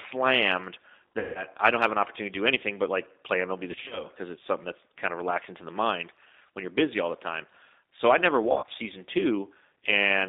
slammed that I don't have an opportunity to do anything but like play MLB the Show because it's something that's kind of relaxing to the mind when you're busy all the time. So I never watched season two. And